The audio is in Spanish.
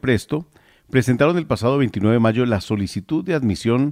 Presto, presentaron el pasado 29 de mayo la solicitud de admisión